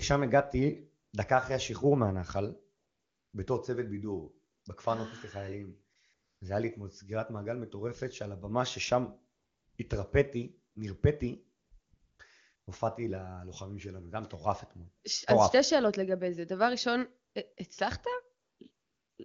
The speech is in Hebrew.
הגעתי דקה אחרי השחרור מהנחל, בתור צוות בידור, בכפר נופש לחיילים. זה היה לי אתמול סגירת מעגל מטורפת שעל הבמה ששם התרפאתי, נרפאתי, הופעתי ללוחמים שלנו, זה היה מטורף אתמול. ש- אז שתי שאלות לגבי זה. דבר ראשון, הצלחת